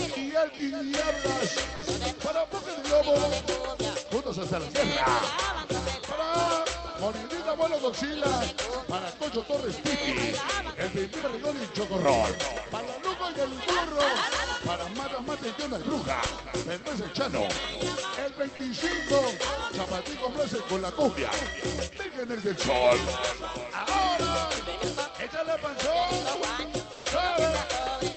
y el Quinientas, para Poco de Globo, juntos hasta la tierra, para Morinita Abuelo Godzilla, para Cocho Torres Piki, el primer Rigón y Chocorrol, para Lugo y el Burro, para Mata mate y Tienda Bruja, el Chano. El 25, Zapatico blase con la copia. Dígenes del sol. Ahora, échale panzón. ¡Sale!